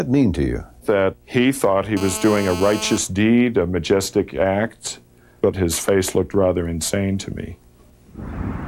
mean to you? That he thought he was doing a righteous deed, a majestic act, but his face looked rather insane to me.